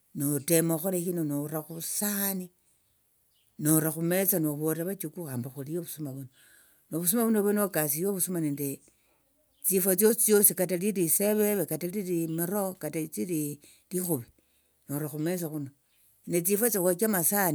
notema okhukhola shina nora khusahani nora khumesa novolera vachukuu hamba khulie vusuma vuno novusuma vuno ove nokasie ovusuma nende tsifwa tsiosi tsiosi kata lili liseveve kata lili emiroo kata tsili likhuvi nora khumesa netsifwa tsiawachama sana